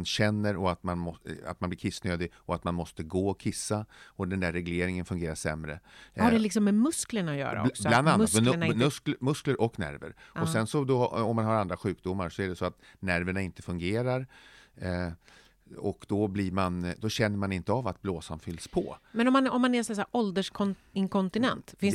känner och att man, må, eh, att man blir kissnödig och att man måste gå och kissa och den där regleringen fungerar sämre. Har det eh, liksom med musklerna att göra också? Bland annat, musklerna inte... muskler och nerver. Ah. Och sen så då, om man har andra sjukdomar så är det så att nerverna inte fungerar. Eh, och då, blir man, då känner man inte av att blåsan fylls på. Men om man, om man är så här åldersinkontinent, finns